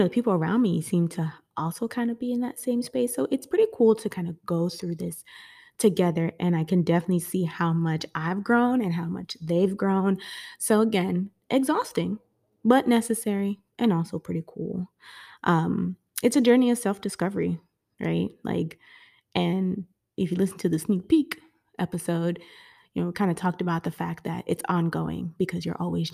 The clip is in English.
the people around me seem to also kind of be in that same space. So it's pretty cool to kind of go through this together. And I can definitely see how much I've grown and how much they've grown. So again, exhausting, but necessary and also pretty cool. Um, it's a journey of self discovery, right? Like, and if you listen to the sneak peek episode, you know, kind of talked about the fact that it's ongoing because you're always